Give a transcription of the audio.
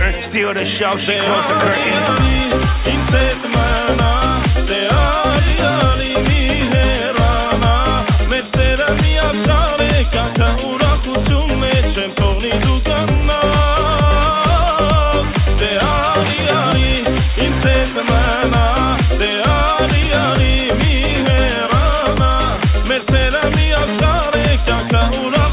Steal the show, she close the curtains.